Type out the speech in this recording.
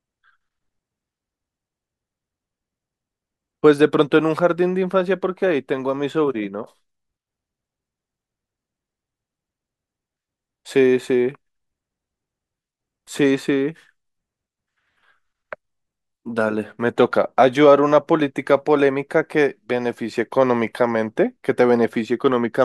Pues de pronto en un jardín de infancia porque ahí tengo a mi sobrino. Sí, sí, sí, sí. Dale, me toca. Ayudar una política polémica que beneficie económicamente, que te beneficie económicamente.